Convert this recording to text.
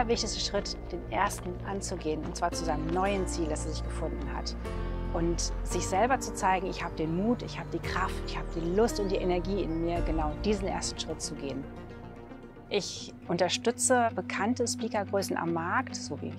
allerwichtigste Schritt, den ersten anzugehen, und zwar zu seinem neuen Ziel, das er sich gefunden hat. Und sich selber zu zeigen, ich habe den Mut, ich habe die Kraft, ich habe die Lust und die Energie in mir, genau diesen ersten Schritt zu gehen. Ich unterstütze bekannte Speakergrößen am Markt, so wie